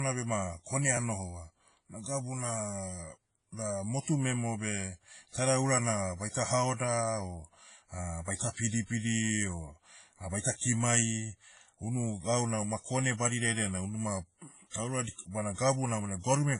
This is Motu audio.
bema, kone anohova. Na gabu na, da motu memeo beh, tada ura na, baita haoda o, baita pidipidi o, baita kimai, unu gauna ma kone badidiai dainai unu ma, taura dik- bana gabu namodia gwarume